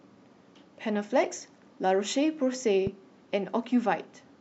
Panaflex La Roche Porsay and Ocuvite